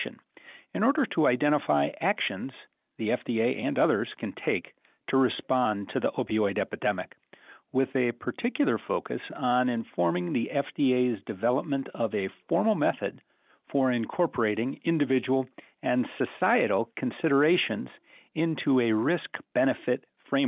in order to identify actions the FDA and others can take to respond to the opioid epidemic, with a particular focus on informing the FDA's development of a formal method for incorporating individual and societal considerations into a risk benefit